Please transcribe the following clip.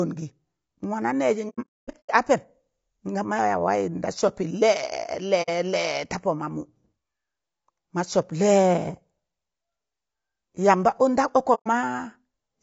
ọnịgị n wana nẹẹzị ngaa ma kẹb kị apẹm ngaa ma ya wayịn da sọpị lẹẹ lẹẹ lẹẹ ta pọ mamụ ma sọp lẹẹ yamba ọndak ọkọm maa